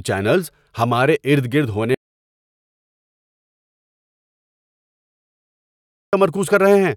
Channels ہمارے ارد گرد ہونے مرکوز کر رہے ہیں۔